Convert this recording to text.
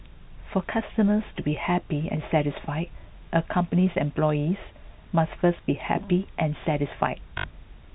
for customers to be happy and satisfied a company's employees must first be happy and satisfied